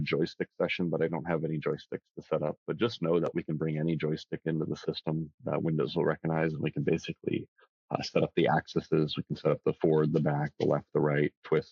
joystick session, but I don't have any joysticks to set up. But just know that we can bring any joystick into the system that Windows will recognize, and we can basically uh, set up the axes. We can set up the forward, the back, the left, the right, twists,